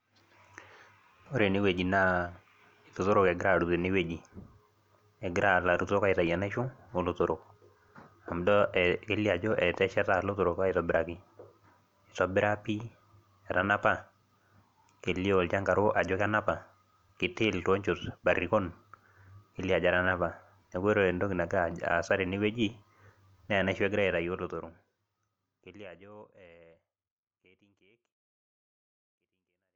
Ore ene wueji. Naa ilotorok egirae aarut tene wueji, egira ilarutok aitayu enaisho oolotorok. amu erishata ajo. ilotorok aitobiraki. etanapa, kelioo ilchankaro ajo kenapa, kitiil toonchot barikon. kelio ajo etanapa. neeku ore entoki nagira aasa tene wueji naa enaisho egirae aitayu oolotorok. kelio ajo ketii nkeek. ketii nkeek natii